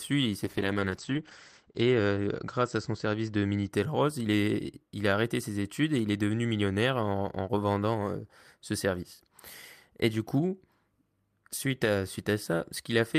là-dessus, il s'est fait la main là-dessus, et euh, grâce à son service de Minitel Rose, il, est, il a arrêté ses études et il est devenu millionnaire en, en revendant euh, ce service. Et du coup, suite à, suite à ça, ce qu'il a fait,